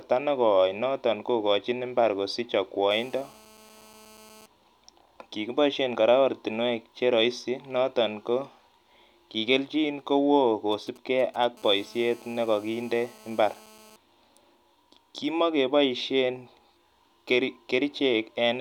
ne koi noton kokochin imbar kosich okwoindo. Kikiboisien kora ortinwek che roisi noton ko ki keljin kowoo kosupkei ak boisiet ne ka kinde imbar. Kimakeboisien kerichek en